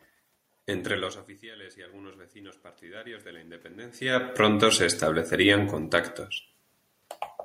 Entre los oficiales y algunos vecinos partidarios de la independencia pronto se establecerían contactos.